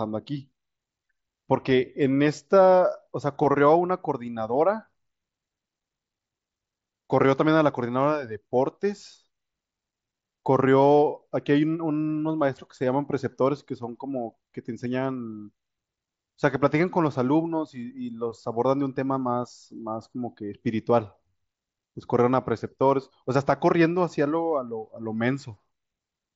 aquí. Porque en esta, o sea, corrió a una coordinadora, corrió también a la coordinadora de deportes, corrió, aquí hay un- unos maestros que se llaman preceptores, que son como que te enseñan, o sea, que platican con los alumnos y, y los abordan de un tema más, más como que espiritual. pues corrieron a preceptores, o sea, está corriendo hacia lo, a lo, a lo menso.